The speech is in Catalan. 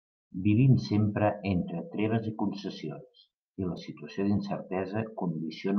Vivim sempre entre treves i concessions, i la situació d'incertesa condiciona